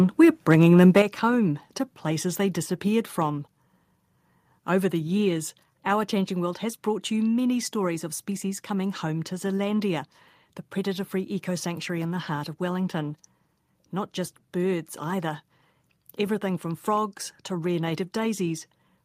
we're bringing them back home to places they disappeared from. Over the years, Our Changing World has brought you many stories of species coming home to Zealandia, the predator free eco sanctuary in the heart of Wellington. Not just birds either. Everything from frogs to rare native daisies,